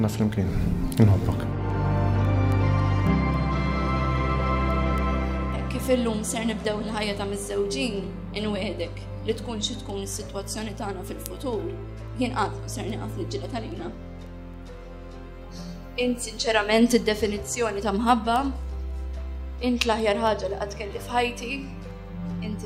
fl-imkien. Nħobbok. Kif il-lum ser nibdew l-ħajja ta' mizzewġin żewġin in li tkun xi tkun is-sitwazzjoni tagħna fil-futur, jien qatt ser nieqaf niġġiela talina. Int sinċerament id-definizzjoni ta' mħabba, int l-aħjar ħaġa li qatt kelli f'ħajti, int